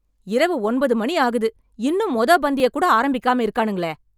இரவு ஒன்பது மணி ஆகுது இன்னும் மொத பந்திய கூட ஆரம்பிக்காம இருக்கானுங்களே